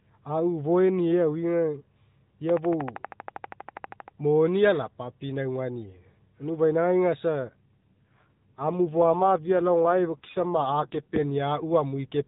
a'au foe nie au aga ia fou moni alapapinaugania. Gania ufainagai aga isa ma'a kepenia'a, a'au amui